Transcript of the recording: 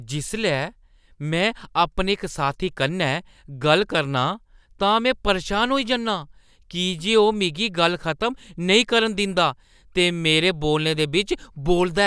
जिसलै में अपने इक साथी कन्नै गल्ल करना आं तां में परेशान होई जन्नां की जे ओह् मिगी गल्ल खतम नेईं करन दिंदा ते मेरे बोलने दे बिच्च बोलदा